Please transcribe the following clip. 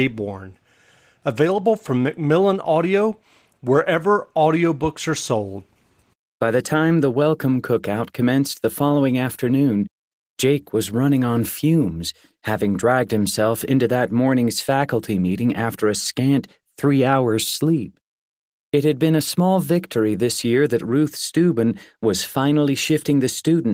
Heyborne available from Macmillan Audio wherever audiobooks are sold. By the time the welcome cookout commenced the following afternoon, Jake was running on fumes, having dragged himself into that morning's faculty meeting after a scant three hours' sleep. It had been a small victory this year that Ruth Stuben was finally shifting the students